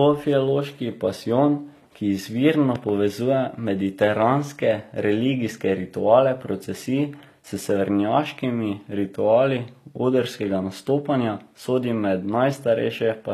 Škofjeloški pasijon, ki izvirno povezuje mediteranske religijske rituale procesij s severnjaškimi rituali odrskega nastopanja, sodi med najstarejše